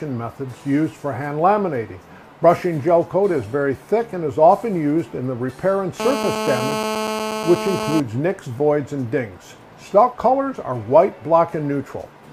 methods used for hand laminating. Brushing gel coat is very thick and is often used in the repair and surface damage, which includes nicks, voids, and dings. Stock colors are white, black, and neutral.